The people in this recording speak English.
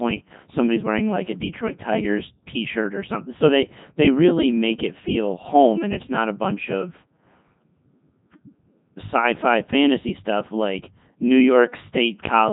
point somebody's wearing like a Detroit Tigers T-shirt or something. So they they really make it feel home, and it's not a bunch of sci-fi fantasy stuff like New York State College